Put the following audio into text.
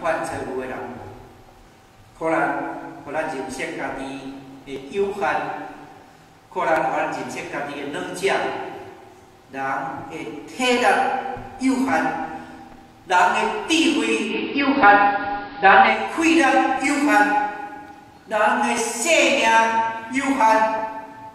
款错误诶人，可能互咱认识家己诶有限，可能互咱认识家己诶软弱，人诶体力有限，人诶智慧有限，人诶气力有限，人诶性命有限，